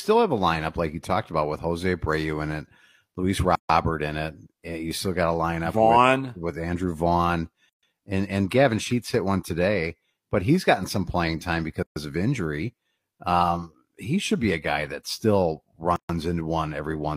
still have a lineup like you talked about with Jose Abreu in it, Luis Robert in it. You still got a lineup Vaughn. With, with Andrew Vaughn and and Gavin Sheets hit one today but he's gotten some playing time because of injury. Um, he should be a guy that still runs into one every once